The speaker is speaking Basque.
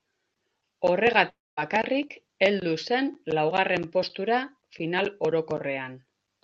Horregatik bakarrik heldu zen laugarren postura final orokorrean.